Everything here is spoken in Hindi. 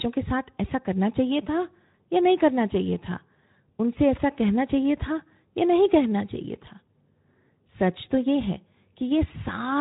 के साथ ऐसा करना चाहिए था या नहीं करना चाहिए था उनसे ऐसा कहना चाहिए था या नहीं कहना चाहिए था सच तो ये है कि ये सारा